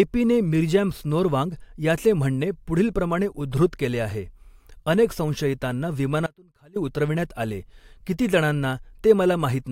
एपीने Mirjam Snoarvang याचे म्हणणे पुढीलप्रमाणे उद्धृत केले आहे. अनेक संशयितांना विमानातून उतरविण्यात आले, कितीजणांना ते मला माहीत